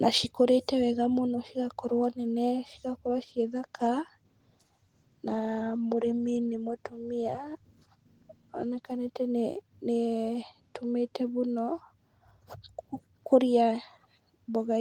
na cikũrĩte wega mũno cigakorwo nene, cigakorwo ciĩ thaka, na mũrĩmi nĩ mũtumia onekanĩte nĩ etũmĩte mũno, gũkũria mboga